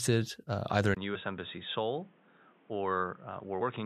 posted uh, either in U.S. Embassy Seoul or uh, were working